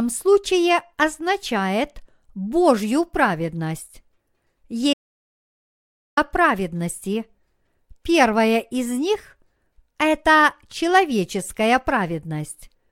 случае означает Божью праведность. Есть праведности. Первое из них – это человеческая праведность.